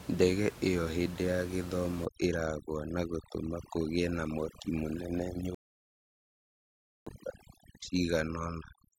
Ndege ĩyo hĩndĩ ya gĩthomo ĩragwa na gũtũma kũgie na mwaki mũnene nyũmba ciganona